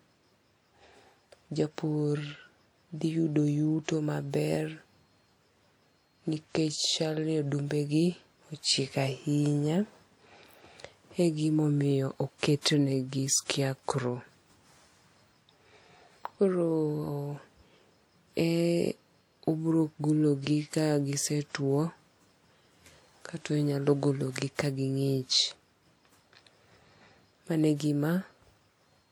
Japur dhi yudo yuto maber nikech chal ni odumbe gi ochiek ahinya e gimomiyo oket ne gi scare crow. Koro obiro golo gi ka gisetuo. Kata onyalo golo gi ka ging'ich. Mano e gima.